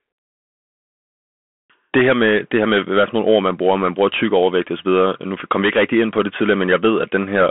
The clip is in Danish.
det her med, det her med hvad for nogle ord man bruger, man bruger tyk overvægt osv., nu kom vi ikke rigtig ind på det tidligere, men jeg ved, at den her